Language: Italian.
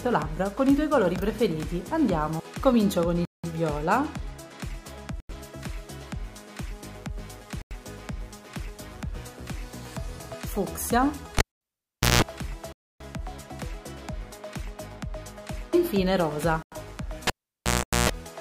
labbra con i tuoi colori preferiti andiamo comincio con il viola fucsia infine rosa.